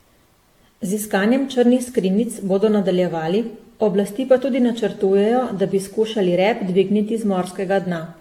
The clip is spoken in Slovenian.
Z iskanjem črnih skrinjic bodo nadaljevali, oblasti pa tudi načrtujejo, da bi skušali rep dvigniti z morskega dna.